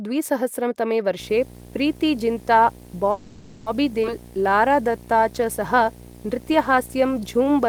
द्विसहस्रं तमे वर्षे प्रीति जिन्ता, बॉबी देओल, लारा दत्ता च सह नृत्यहास्यं झूम बरबर